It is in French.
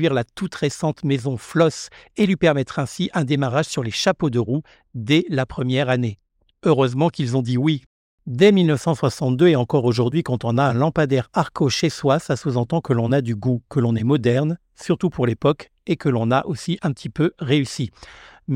la toute récente maison Floss et lui permettre ainsi un démarrage sur les chapeaux de roue dès la première année. Heureusement qu'ils ont dit oui, Dès 1962 et encore aujourd'hui, quand on a un lampadaire Arco chez soi, ça sous-entend que l'on a du goût, que l'on est moderne, surtout pour l'époque, et que l'on a aussi un petit peu réussi.